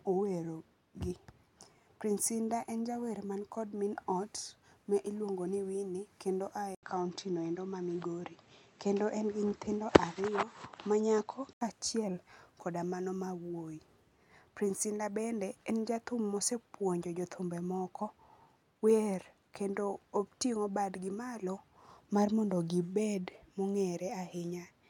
owero gi. Prince indah en jawer man kod min ot miluongo ni Winnie kendo aye kaunti no endo ma Migori, kendo en gi nyithindo ariyo ma nyako kachiel koda mano ma wuoy. Prince indah bende en jathum mosepuonjo jothumbe moko wer kendo otingo badgi malo mondo gingere ahinya